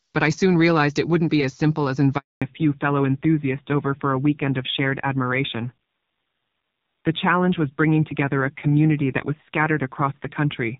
but I soon realized it wouldn't be as simple as inviting a few fellow enthusiasts over for a weekend of shared admiration. The challenge was bringing together a community that was scattered across the country,